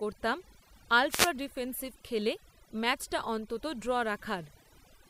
করতাম, ultra defensive, খেলে ম্যাচটা অন্তত ড্র রাখার